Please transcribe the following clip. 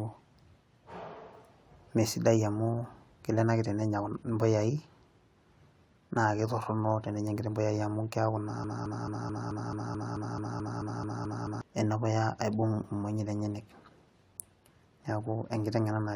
mme sidai amu kelo ena kiteng' nenya mpuyai, naa mme sidai tenenya mpuyai amu ena puya aibung' imonyit enyenyek. neeku enkiteng' ena